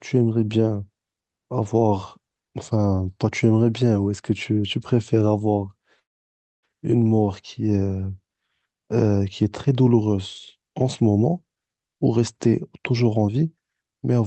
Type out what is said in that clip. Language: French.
tu aimerais bien avoir. Enfin, pas tu aimerais bien, ou est-ce que tu, tu préfères avoir une mort qui est, euh, qui est très douloureuse en ce moment, ou rester toujours en vie? mais